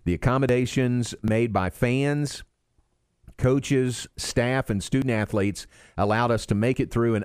The accommodations made by fans coaches, staff, and student athletes allowed us to make it through an